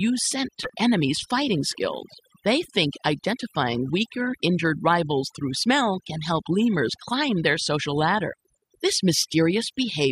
use scent to their enemies' fighting skills. They think identifying weaker, injured rivals through smell can help lemurs climb their social ladder. This mysterious behavior